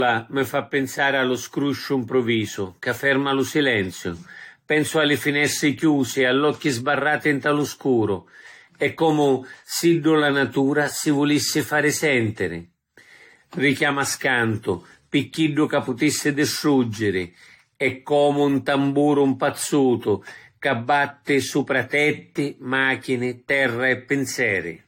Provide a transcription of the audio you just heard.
mi fa pinsari a lu scruscio mpruvisu ca ferma lu silenziu, pensu a li finestri chiusi e all’occhi sbarrati nta lu scuru; è comu siddu la natura si vulissi fari sentiri; richiama scantu pi chiddu ca putissi distruggiri; è comu ‘n tamburu mpazzutu ca batti supra tetti, machini, terra e pinzeri.